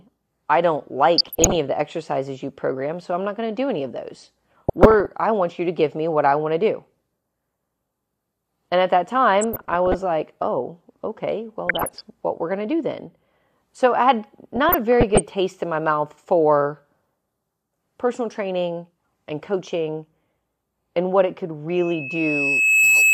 I don't like any of the exercises you program, so I'm not going to do any of those. We're, I want you to give me what I want to do. And at that time, I was like, oh, okay, well, that's what we're going to do then. So I had not a very good taste in my mouth for personal training and coaching and what it could really do to help